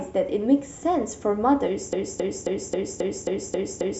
that it makes sense for mothers to